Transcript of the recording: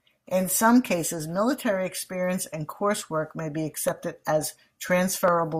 In some cases, military experience and coursework may be accepted as transferable